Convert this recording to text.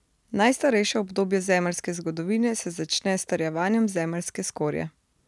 Najstarejše obdobje zemeljske zgodovine se začne s strjevanjem zemeljske skorje.